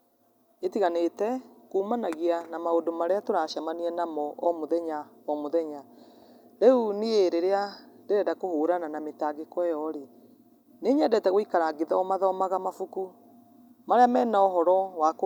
ĩtiganĩte kumanagia na maũndũ marĩatũracemania namo o mũthenya o mũthenya rĩũ niĩ rĩrĩa ndĩrenda kũũrana na mĩtangĩko ĩyo rĩ, nĩ nyendete gũĩkara ngĩthoma thomaga mabũkũ marĩa mena ũhoro wa